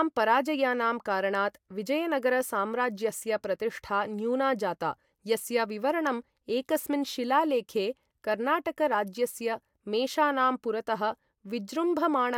पराजयानां कारणात् विजयनगर साम्राज्यस्य प्रतिष्ठा न्यूना जाता, यस्य विवरणं एकस्मिन् शिलालेखे, कर्नाटक राज्यस्य मेषानां पुरतः विजृम्भमाणः